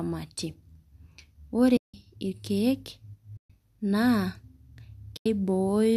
neramati. ore irkeek, naa keibooyo